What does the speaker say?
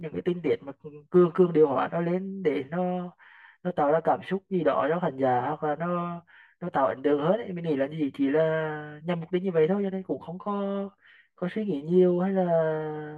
những cái tình tiết mà cương cương điều hòa nó lên để nó nó tạo ra cảm xúc gì đó cho khán giả hoặc là nó nó tạo ấn tượng hơn ấy. Mình nghĩ là gì chỉ là nhằm mục đích như vậy thôi cho nên cũng không có có suy nghĩ nhiều hay là